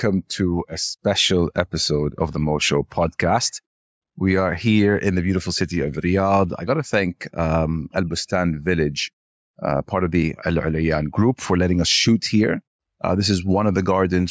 to a special episode of the Mo Show podcast. We are here in the beautiful city of Riyadh. I got to thank um, Al Bustan Village, uh, part of the Al Ulayyan group, for letting us shoot here. Uh, this is one of the gardens